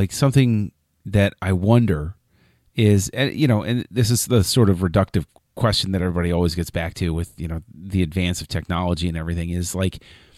like something that I wonder is, you know, and this is the sort of reductive question that everybody always gets back to with you know the advance of technology and everything is like